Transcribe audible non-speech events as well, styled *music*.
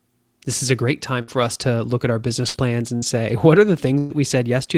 This is a great time for us to look at our business plans and say, *laughs* what are the things that we said yes to